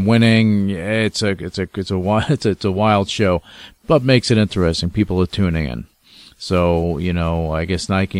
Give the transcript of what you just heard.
winning. It's a it's a it's a it's a, it's a wild show, but makes it interesting. People are tuning in. So you know, I guess Nike